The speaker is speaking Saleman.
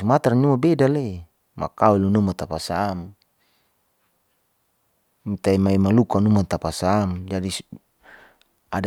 sumatra nua beda le makau lunuma tapasa'am inta maimaluka numa tapasam, jadai adat